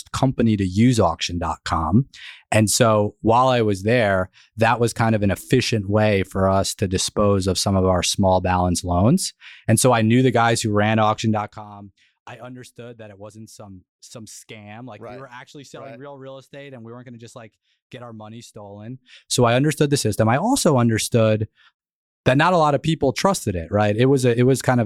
company to use auction.com. And so while I was there, that was kind of an efficient way for us to dispose of some of our small balance loans. And so I knew the guys who ran auction.com. I understood that it wasn't some some scam. Like right. we were actually selling right. real real estate and we weren't going to just like get our money stolen. So I understood the system. I also understood that not a lot of people trusted it, right? It was a it was kind of